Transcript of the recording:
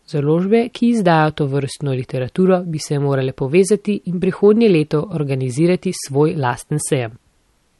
Založbe, ki izdajajo tovrstno literaturo, bi se morale povezati in prihodnje leto organizirati svoj lasten sejem.